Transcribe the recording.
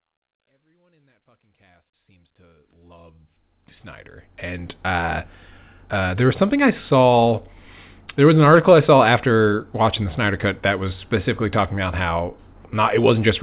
shot at it. Everyone in that fucking cast seems to love Snyder. And uh, uh, there was something I saw. There was an article I saw after watching the Snyder Cut that was specifically talking about how not it wasn't just